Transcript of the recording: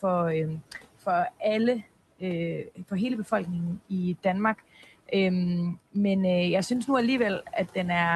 for, øh, for alle øh, for hele befolkningen i Danmark. Øhm, men øh, jeg synes nu alligevel, at den er